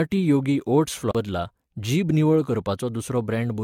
Nutty योगि oats फ्लॉराच्या बदला जीब निवळ करपाचो दुसरो ब्रँड